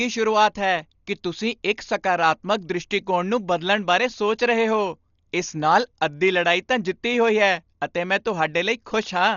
ਸ਼ੁਰੂਆਤ ਹੈ ਕਿ ਤੁਸੀਂ ਇੱਕ ਸਕਾਰਾਤਮਕ ਦ੍ਰਿਸ਼ਟੀਕੋਣ ਨੂੰ ਬਦਲਣ ਬਾਰੇ ਸੋਚ ਰਹੇ ਹੋ। ਇਸ ਨਾਲ ਅੱਧੀ ਲੜਾਈ ਤਾਂ ਜਿੱਤੀ ਹੋਈ ਹੈ ਅਤੇ ਮੈਂ ਤੁਹਾਡੇ ਲਈ ਖੁਸ਼ ਹਾਂ।